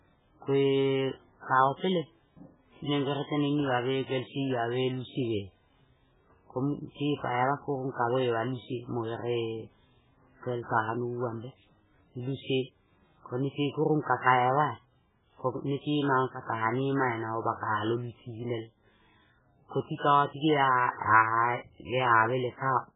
Koe, kao peleng ti neng gerel teneng imame kelse ima me luseme. Komute pai ma kunng kaka ima, ko nete nongka tanemaea namo bakalo lutinelea. Koti to kia ea geabele kao